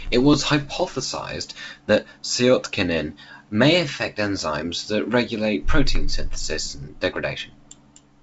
It was hypothesized that cytokinin may affect enzymes that regulate protein synthesis and degradation.